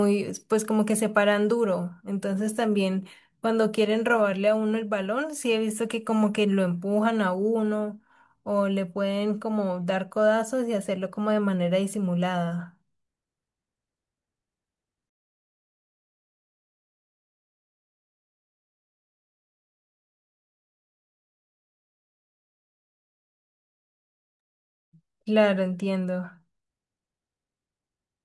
muy, pues como que se paran duro. Entonces también cuando quieren robarle a uno el balón, sí he visto que como que lo empujan a uno o le pueden como dar codazos y hacerlo como de manera disimulada. Claro, entiendo.